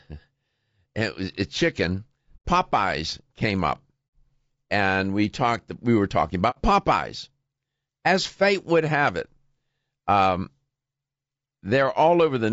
it was a chicken Popeyes came up, and we talked. We were talking about Popeyes, as fate would have it. Um, they're all over the